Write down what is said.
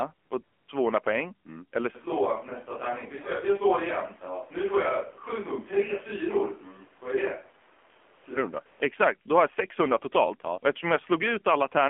på 200 poäng mm. eller slå nästa tärning. Visst, ja. jag, jag, slår igen. Ja. Nu får jag sjukt nog tre fyror. Mm. Vad är det? 400? Exakt, då har jag 600 totalt. Ja. Och eftersom jag slog ut alla